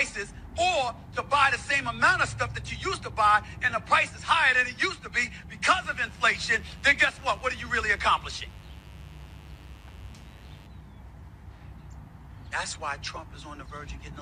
prices or to buy the same amount of stuff that you used to buy and the price is higher than it used to be because of inflation, then guess what? What are you really accomplishing? That's why Trump is on the verge of getting